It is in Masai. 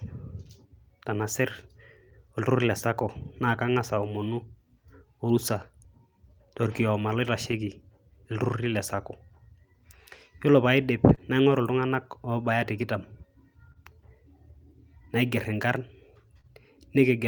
tenasir oltur le SACCO , naa kangas aomonu orusa torkioma loitasheiki ,iltururi le SACCO . yiolo paidipnaingoru iltunganak obaya tikitam naiger inkarn, nikigelu